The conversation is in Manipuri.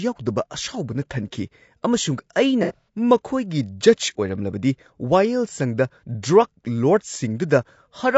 ꯌꯥꯎꯗꯕ ꯑꯁꯥꯎꯕꯅ ꯊꯟꯈꯤ ꯑꯃꯁꯨꯡ ꯑꯩꯅ ꯃꯈꯣꯏꯒꯤ ꯖꯖ ꯑꯣꯏꯔꯝꯂꯕꯗꯤ ꯋꯥꯌꯦꯜꯁꯪꯗ ꯗ꯭ꯔꯒ ꯂꯣꯔꯗꯁꯤꯡꯗꯨꯗ